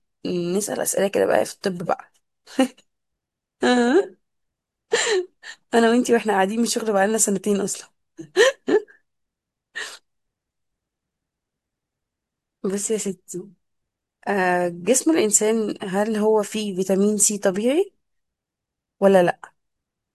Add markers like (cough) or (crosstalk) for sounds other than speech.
نسأل أسئلة كده بقى في الطب بقى آه، انا وانتي واحنا قاعدين من الشغل بقالنا سنتين اصلا (laughs) بصي يا ستي آه، جسم الإنسان هل هو فيه فيتامين سي طبيعي ولا لا